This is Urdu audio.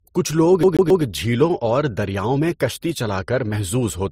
کچھ لوگ جھیلوں اور دریاؤں میں کشتی چلا کر محظوظ ہوتے